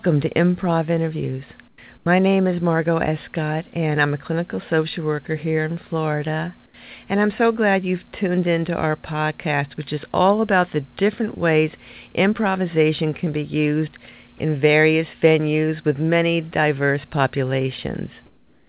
Welcome to Improv Interviews. My name is Margot S. Scott, and I'm a clinical social worker here in Florida. And I'm so glad you've tuned into our podcast, which is all about the different ways improvisation can be used in various venues with many diverse populations.